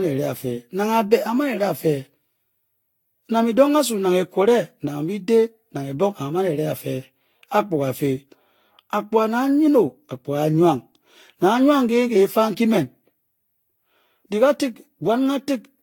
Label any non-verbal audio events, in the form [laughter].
[hesitation] wan ka teb